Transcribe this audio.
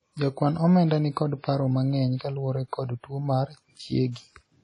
jakwan omenda nikod paro mang'eny kaluwore kod tuo mar chiegi